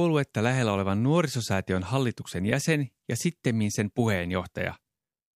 puoluetta lähellä olevan nuorisosäätiön hallituksen jäsen ja sittemmin sen puheenjohtaja.